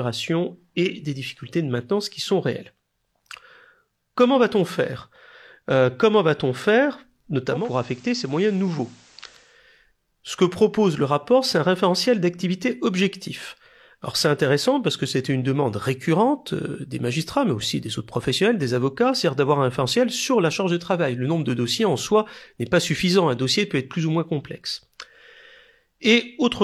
saturation et des difficultés de maintenance qui sont réelles. Comment va-t-on faire euh, Comment va-t-on faire notamment pour affecter ces moyens nouveaux ce que propose le rapport, c'est un référentiel d'activité objectif. Alors c'est intéressant parce que c'était une demande récurrente euh, des magistrats, mais aussi des autres professionnels, des avocats, c'est-à-dire d'avoir un référentiel sur la charge de travail. Le nombre de dossiers en soi n'est pas suffisant, un dossier peut être plus ou moins complexe. Et autre